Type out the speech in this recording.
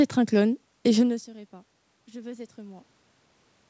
être un clone et je ne le serai pas. Je veux être moi.